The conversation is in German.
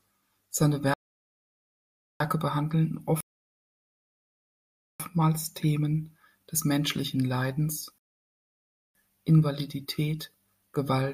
Seine Werke behandeln oftmals Themen des menschlichen Leidens, Invalidität, Gewalt